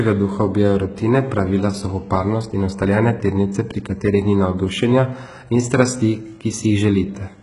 duha ubijajo rutine, pravila, suhoparnost in ustaljene tirnice, pri katerih ni navdušenja in strasti, ki si jih želite.